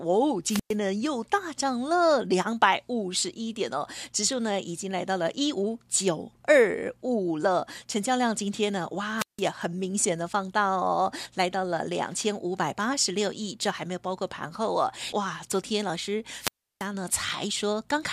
哦，呢又大涨了两百五十一点哦，指数呢已经来到了一五九二五了，成交量今天呢，哇，也很明显的放大哦，来到了两千五百八十六亿，这还没有包括盘后哦，哇，昨天老师呢才说刚开